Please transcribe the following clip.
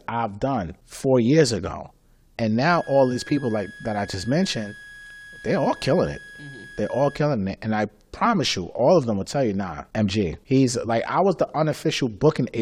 I've done four years ago. And now all these people like that I just mentioned, they're all killing it. Mm-hmm. They're all killing it. And I promise you, all of them will tell you, nah, MG. He's like I was the unofficial booking